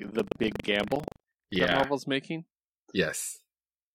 the big gamble yeah. that Marvel's making. Yes.